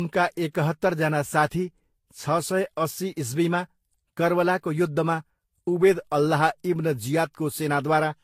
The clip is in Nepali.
उनका एकहत्तरजना साथी छ सय अस्सी इस्वीमा कर्बलाको युद्धमा उबेद अल्लाह इब्न जियादको सेनाद्वारा